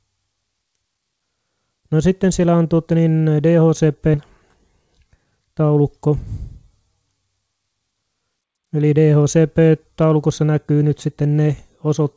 No sitten siellä on tuota niin DHCP taulukko. Eli DHCP-taulukossa näkyy nyt sitten ne osoitteet,